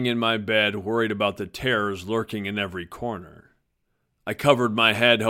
in my bed worried about the terrors lurking in every corner. I covered my head,